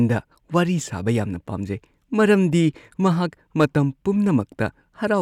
ꯋꯥꯔꯤ ꯁꯥꯕ ꯌꯥꯝꯅ ꯄꯥꯝꯖꯩ ꯃꯔꯝꯗꯤ ꯃꯍꯥꯛ ꯃꯇꯝ ꯄꯨꯝꯅꯃꯛꯇ